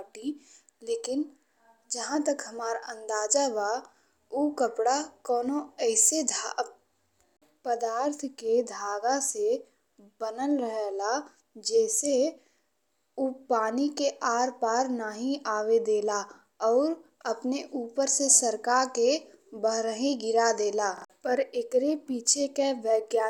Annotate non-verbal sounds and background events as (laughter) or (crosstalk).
बानी लेकिन जाहा तक हमार अंदाजा बा उ कपड़ा कवनो अइसन (hesitation) पदार्थ के धागा से बनल रहेला। जेसे उ पानी के आर पार नहीं आवे देला अउर अप्ना ऊपर से सरकाके बाहरही गिरा देला पर एकरे पीछे के वैज्ञानिक